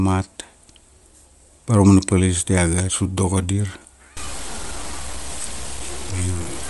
mat. Aumana police diaga sut doko dir. Io,